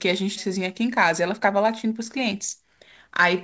a gente comérciozinho aqui em casa. E ela ficava latindo pros clientes. Aí